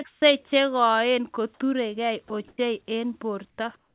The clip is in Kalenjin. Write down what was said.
Wiseek che koen ko keturekei ochei eng borto.